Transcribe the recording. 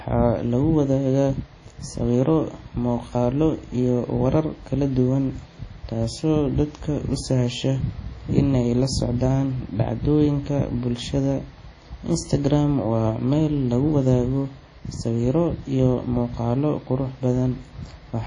waxaa lagu wadaagaa sawirro, muuqaallo iyo warar kala duwan, taasoo dadka u sahasha inay la socdaan dhacdooyinka bulshada. Instagram waa meel lagu wadaago sawirro iyo muuqaallo qurux badan,